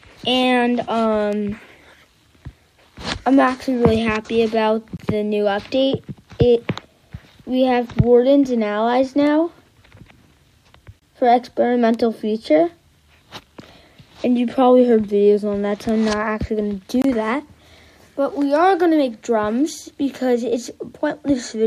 And um, I'm actually really happy about the new update. It we have wardens and allies now for experimental feature. And you probably heard videos on that, so I'm not actually going to do that. But we are going to make drums because it's pointless